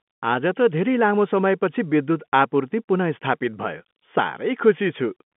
आज त धेरै लामो समयपछि विद्युत आपूर्ति पुनःस्थापित भयो। साह्रै खुसी छु।